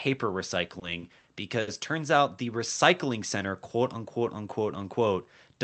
paper recycling because turns out the recycling center, quote unquote, unquote, unquote,